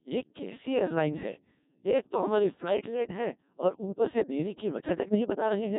ये कैसी एयरलाइन है! एक तो हमारी फ़्लाइट लेट है और ऊपर से देरी की वजह तक नहीं बता रहे हैं।